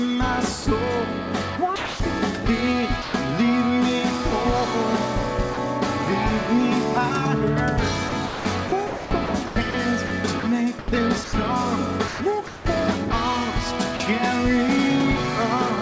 me clean, me me higher. Work my hands to make them strong, lift my arms to carry